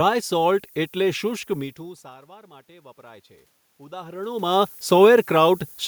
dry salt એટલે શુષ્ક મીઠું સારવાર માટે વપરાય છે ઉદાહરણોમાં સૌઍરક્રાઉટ